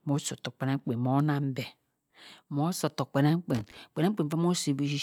mho soh hok kpenangkpen moh nanghe bhe moh soh ottok kpenangkpen, kpenangkpen amoh si bi shi